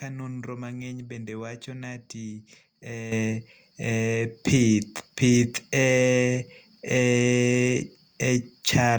ka nondro mange'ny bende wacho na ti ee pith ee chal